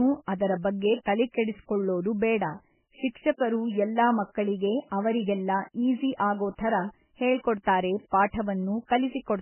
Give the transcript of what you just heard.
ಅದರ ಬಗ್ಗೆ ತಲೆ ಕೆಡಿಸ್ಕೊಳ್ಳೋದು ಬೇಡ ಶಿಕ್ಷಕರು ಎಲ್ಲ ಮಕ್ಕಳಿಗೆ ಅವರಿಗೆಲ್ಲ ಈಸಿ ಆಗೋ ಥರ ಹೇಳ್ಕೊಡ್ತಾರೆ ಪಾಠವನ್ನು ಕಲಿಸಿಕೊಡ್ತಾರೆ